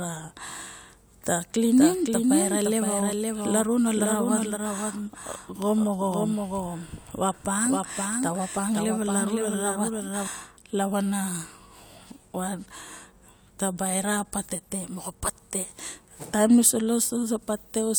ta stat ta sulo niano taba vapang bang dura o larun. Malamu nusa stat tava sulo niang lagmo xo tainim taem nu sulo patete mo